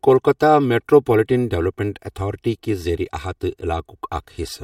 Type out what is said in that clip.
Kolkata metropolitan development authority کِس زیر احاطہٕ علاقُک اکھ حصہٕ۔